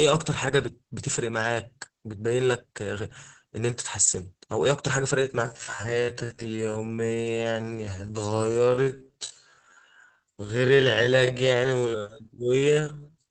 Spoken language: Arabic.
ايه اكتر حاجه بت بتفرق معاك بتبين لك آه، غ- ان انت اتحسنت او ايه اكتر حاجه فرقت معاك في حياتك اليوميه يعني اتغيرت غير العلاج يعني والادويه